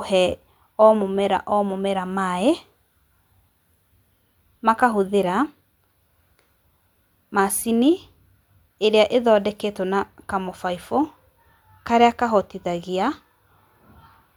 kũhe o mũmera o mũmera maĩ, makahũthĩra macini ĩrĩa ĩthondeketwo na kamũbaibũ karĩa kahotithagia